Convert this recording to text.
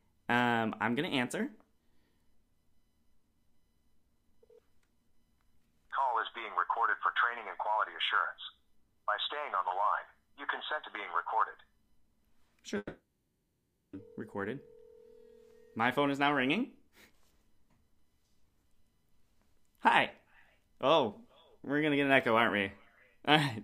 um, I'm going to answer. Call is being recorded for training and quality assurance. By staying on the line, you consent to being recorded. Sure, recorded. My phone is now ringing. Hi. Oh, we're going to get an echo, aren't we? All right,